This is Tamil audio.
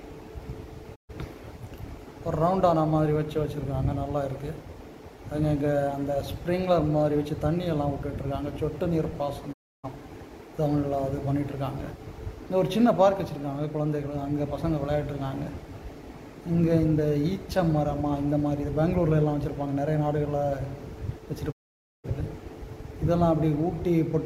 ஒரு ரவுண்டான மாதிரி வச்சு வச்சுருக்காங்க நல்லா இருக்குது அதுங்க அந்த ஸ்ப்ரிங்லர் மாதிரி வச்சு தண்ணியெல்லாம் விட்டுட்ருக்காங்க சொட்டு நீர் பாசனமாக தமிழில் அது பண்ணிகிட்ருக்காங்க இங்கே ஒரு சின்ன பார்க் வச்சுருக்காங்க குழந்தைகள் அங்கே பசங்க விளையாட்டுருக்காங்க இங்கே இந்த ஈச்ச மரமாக இந்த மாதிரி இது பெங்களூரில் எல்லாம் வச்சுருப்பாங்க நிறைய நாடுகளில் வச்சுருப்பாங்க இருக்குது இதெல்லாம் அப்படி ஊட்டி